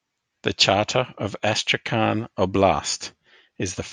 The Charter of Astrakhan Oblast is the